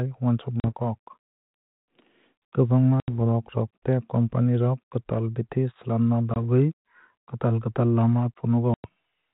uansukma kok. Kwbangma borok rok tei company rok kwtal bithi swlamna bwgui kwtal kwtal lama phunugo.